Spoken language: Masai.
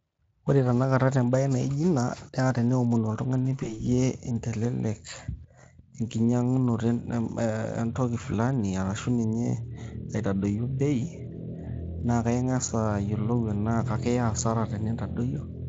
Ore tenakata tembaye naa ijo ina, naa teneomonu oltung'ani peyie intelelek enkiny'ang'unoto eeh entoki flani arashu ninye aitadoyio bei naa akaing'as ayiolou enaa kakiya asara tenintadoyio